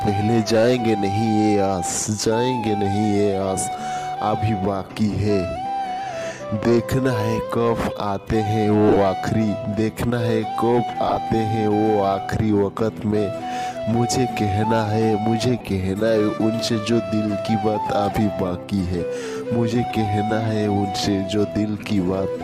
पहले जाएंगे नहीं ये आस जाएंगे नहीं ये आस अभी बाकी है देखना है कब आते हैं वो आखिरी देखना है कब आते हैं वो आखिरी वक़्त में मुझे कहना है मुझे कहना है उनसे जो दिल की बात अभी बाकी है मुझे कहना है उनसे जो दिल की बात